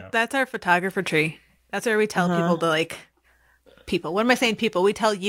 yeah. that's our photographer tree. That's where we tell uh-huh. people to like people. What am I saying? People. We tell you,